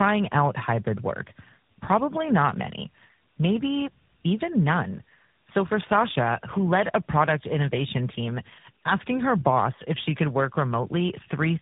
trying out hybrid work? Probably not many, maybe even none. So, for Sacha, who led a product innovation team, asking her boss if she could work remotely 3,000